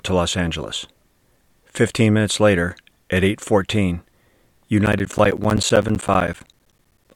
to Los Angeles. 15 minutes later, at 8:14, United Flight 175